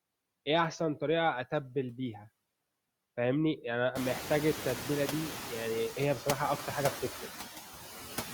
ايه احسن طريقه اتبل بيها فاهمني انا محتاج التتبيله دي يعني هي بصراحه اكتر حاجه بتفرق